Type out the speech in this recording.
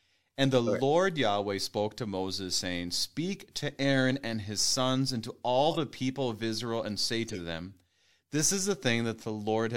And the Lord Yahweh spoke to Moses, saying, Speak to Aaron and his sons and to all the people of Israel, and say to them, This is the thing that the Lord